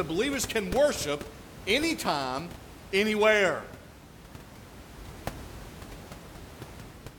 believers can worship anytime, anywhere.